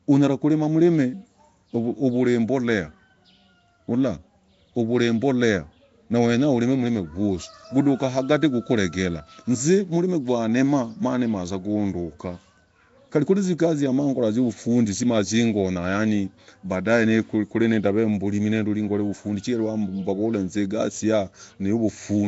unyalah kulimah. vulimii. huvurah, himbolea, hulah, huvurah himbolea. noweulimee. milimiikwasii. gundukah. agati. kukuregerah, hinz mlimiii ndalimah. malimah vuzaa gundukah. Kali, zigasii mah. korah. zaufundii badayee. nivav, mlimiii, chigirah, wambol hinzee. nimfundii,